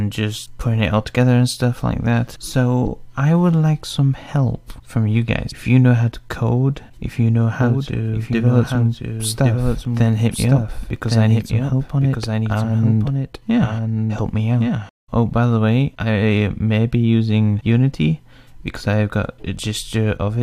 just putting it all together and stuff like that. So I would like some help from you guys. If you know how to code, if you know how to develop some stuff, then hit me up because I need some help on it and yeah, help me out. Oh, by the way, I may be using Unity because I've got a gesture of